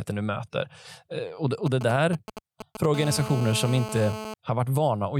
du möter. Eh, och det där, för organisationer som inte har varit vana att